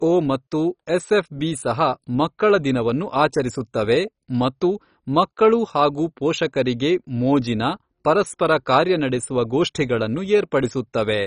ಮತ್ತು ಎಸ್.ಎಫ್.ಬಿ. ಸಹ ಮಕ್ಕಳ ದಿನವನ್ನು ಆಚರಿಸುತ್ತವೆ ಮತ್ತು ಮಕ್ಕಳು ಹಾಗೂ ಪೋಷಕರಿಗೆ ಮೋಜಿನ, ಪರಸ್ಪರ ಕಾರ್ಯನಡೆಸುವ ಗೋಷ್ಠಿಗಳನ್ನು ಏರ್ಪಡಿಸುತ್ತವೆ.